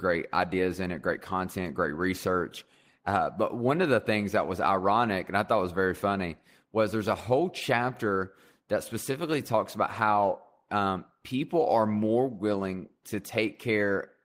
great ideas in it, great content, great research. Uh, but one of the things that was ironic and I thought was very funny was there's a whole chapter that specifically talks about how um, people are more willing to take care